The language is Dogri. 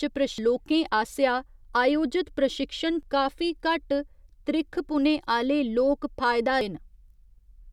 च प्रशिक्षत लोकें आसेआ अयोजत प्रशिक्षण काफी घट्ट त्रिक्खपुने आह्‌‌‌ले लोक फायदा न।